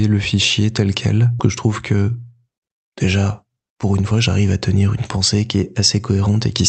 le fichier tel quel, que je trouve que déjà, pour une fois, j'arrive à tenir une pensée qui est assez cohérente et qui